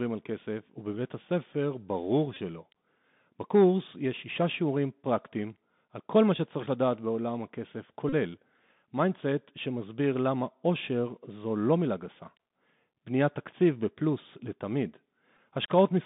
על כסף, ובבית הספר ברור שלא. בקורס יש שישה שיעורים פרקטיים על כל מה שצריך לדעת בעולם הכסף, כולל מיינדסט שמסביר למה עושר זו לא מילה גסה. בניית תקציב בפלוס לתמיד. השקעות